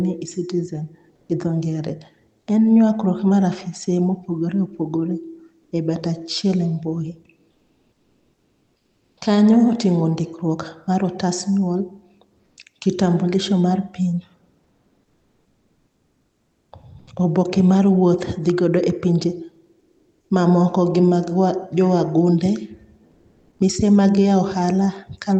ni ecitizen gi dho ngere? En nyuakruok mar afise mopogore opogore e badh achiel e mbui. Kanyo oting'o ndikruok mar otas nyuol, kitambulisho mar piny, oboke mar wuoth thigodo e pinje mamoko gi mag jowagunde. Mise mag yao ohala